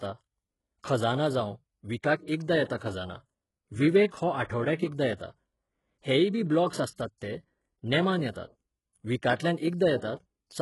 खजाना जावं, विकाक एकदां येता खजाना, विवेक हो आठवड्याक एकदां येता, हेयी बी ब्लॉग्स आसतात ते, नेमान येतात, विकांतल्यान एकदां येतात,